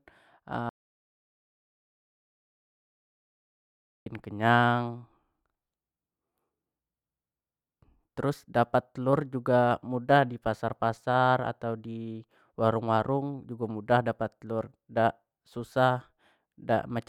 bikin kenyang terus dapat telur jugo mudah di pasar-pasar atau di warung-warung jugo mudah dapat telur dak susah dak macam